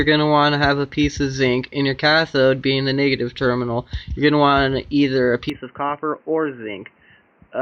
going to want to have a piece of zinc, and your cathode being the negative terminal, you're going to want either a piece of copper or zinc.